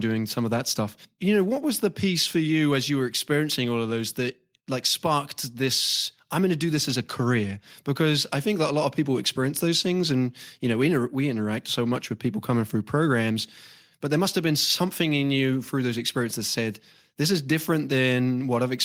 doing some of that stuff. You know, what was the piece for you as you were experiencing all of those that like sparked this? I'm going to do this as a career because I think that a lot of people experience those things. And, you know, we, inter- we interact so much with people coming through programs, but there must have been something in you through those experiences that said, this is different than what I've